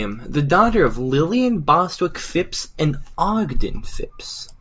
the daughter of Lillian Bostwick Phipps and Ogden Phipps.